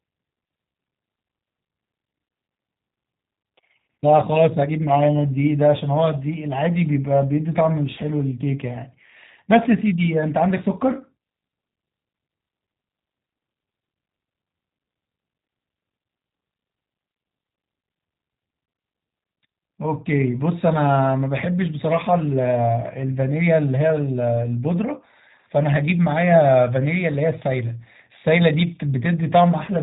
لا خلاص هجيب معايا انا الدقيق ده عشان هو الدقيق العادي بيبقى بيدي طعم مش حلو للكيكة يعني بس يا سيدي انت عندك سكر اوكي بص انا ما بحبش بصراحة ال- الفانيليا اللي هي ال- البودرة فانا هجيب معايا فانيليا اللي هي السايلة السايلة دي بت- بتدي طعم احلى